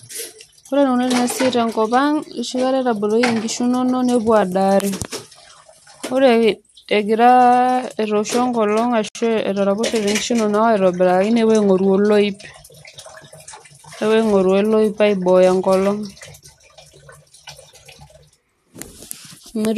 Ore eneikunari enasiai tenkop ang' enoshi kata itaboloyie nkishu inonok nepuo adaari. Ore etooshuo enkolong' netraposhote nkishu inonok aitobiraki, nepuo aing'oru oloip aibooyo enkolong' peemeitoki